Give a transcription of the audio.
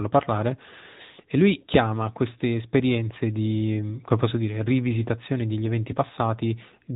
parlare e lui chiama queste esperienze di, come posso dire, rivisitazione degli eventi passati,